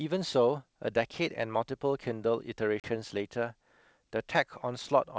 even so a decade and multiple Kindle iterations later the tech onslaught